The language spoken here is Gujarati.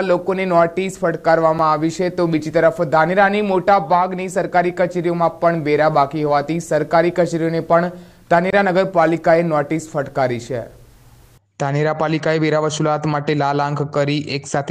લોકોને નોટિસ ફટકારવામાં આવી છે તો બીજી તરફ ધાનેરાની મોટા ભાગની સરકારી કચેરીઓમાં પણ વેરા બાકી હોવાથી સરકારી કચેરીઓને પણ ધાનેરા નગરપાલિકાએ નોટિસ ફટકારી છે ધાનેરા પાલિકાએ વેરા વસૂલાત માટે લાલ આંખ કરી એક સાથે